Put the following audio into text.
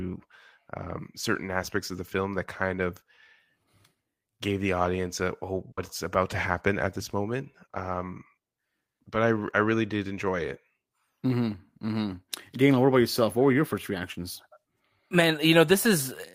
um, certain aspects of the film that kind of gave the audience a, oh, what's about to happen at this moment. Um, but I, I really did enjoy it. Mm-hmm, mm-hmm. Daniel, what about yourself? What were your first reactions? Man, you know, this is